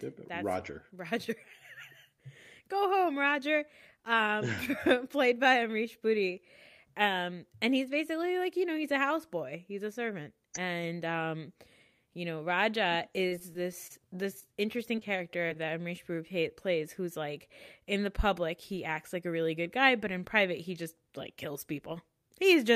yep, yep, Roger. Roger. Go home, Roger. Um, played by Amrish Puri. Um, and he's basically like, you know, he's a houseboy, he's a servant. And um, you know, Raja is this this interesting character that Amrish Puri plays, who's like in the public he acts like a really good guy, but in private he just like kills people. He's